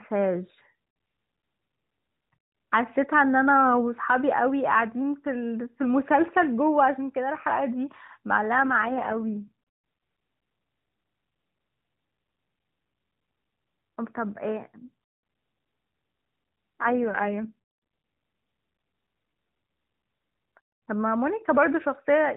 مساج حسيتها ان انا وصحابي قوي قاعدين في ال- في المسلسل جوه عشان كده الحلقه دي معلقه معايا قوي أم طب ايه ايوه ايوه طب ما مونيكا برضو شخصيه